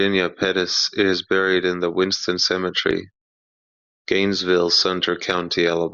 Virginia Pettus is buried in the Winston Cemetery, Gainesville Sumter County